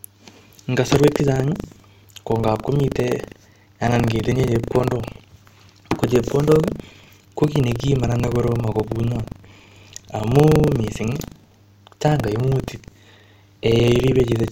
En kosoruek chechang ko ngap komite anan ketinye chepkondok ko chepkondok kokinekim ako bunyon amun missing' chang koimutik ee yeiribe chito